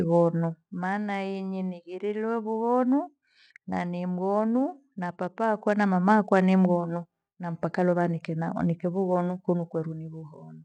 kighonu. Maana inyi nighirirwe vughonu na ni mghonu na papa akwa na mama wakwa ni mghonu, na mpaka leo vanike na wanike vughomu. Kunu kweru ni vughonu